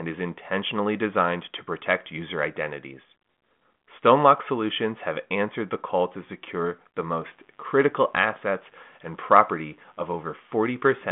and is intentionally designed to protect user identities. Stonelock solutions have answered the call to secure the most critical assets and property of over 40%